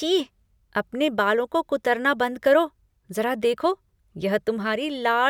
छी! अपने बालों को कुतरना बंद करो। ज़रा देखो, यह तुम्हारी लार